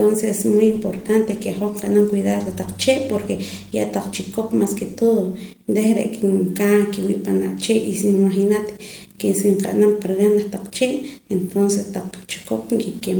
entonces muy importante ke hoj nqab'anam cuidar la kotaq chee' porke keh kotaq chikop maas ke todo reh re'ka nkaa kiwii' panaa' chee' y si imaginate si qe'nam perder kotaq chee' entonces taq chikop nkikima